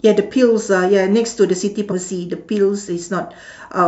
ya the pills ah ya next to the city pharmacy the pills is not uh